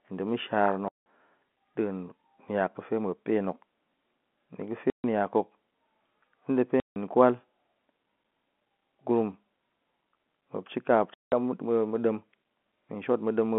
yi de ma̱shar na̱ nḏa̱a̱n niak ga̱fe muop pen hok nie ga̱fe de ga̱fe din kwal, gurum muop mu shika ma̱ dem in short ma̱ muop